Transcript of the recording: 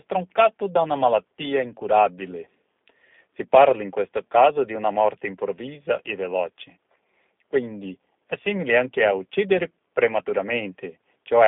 stroncato da una malattia incurabile. Si parla in questo caso di una morte improvvisa e veloce. Quindi è simile anche a uccidere prematuramente, cioè